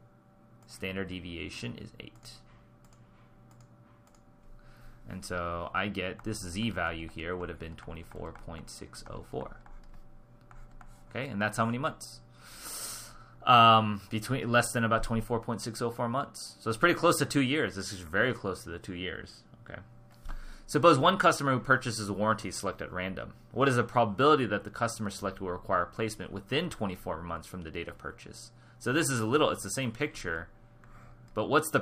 Standard deviation is 8. And so I get this z value here would have been 24.604. Okay, and that's how many months? um, between less than about 24.604 months. So it's pretty close to two years. This is very close to the two years. Okay. Suppose one customer who purchases a warranty select at random. What is the probability that the customer selected will require placement within 24 months from the date of purchase? So this is a little, it's the same picture, but what's the